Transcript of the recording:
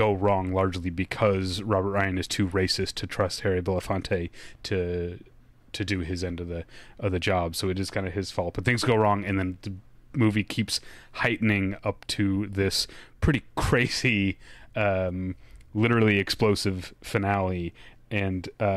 go wrong largely because Robert Ryan is too racist to trust Harry Belafonte to to do his end of the of the job. So it is kind of his fault. But things go wrong, and then the movie keeps heightening up to this pretty crazy, um, literally explosive finale. And